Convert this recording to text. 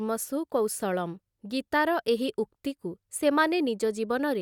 କର୍ମସୁ କୌଶଳମ୍, ଗୀତାର ଏହି ଉକ୍ତିକୁ ସେମାନେ ନିଜ ଜୀବନରେ